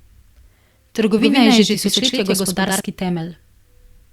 Trgovina je že tisočletja gospodarski temelj.